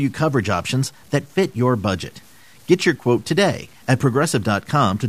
you coverage options that fit your budget. Get your quote today at progressive.com to